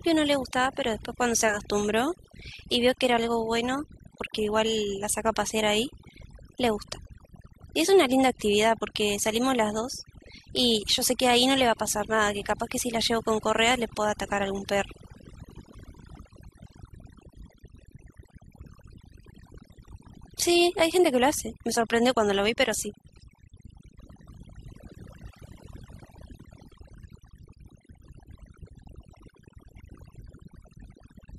no le gustaba, pero después cuando se acostumbró y vio que era algo bueno, porque igual la saca a pasear ahí, le gusta. Y es una linda actividad porque salimos las dos y yo sé que ahí no le va a pasar nada, que capaz que si la llevo con correa le pueda atacar algún perro. Sí, hay gente que lo hace. Me sorprendió cuando lo vi, pero sí.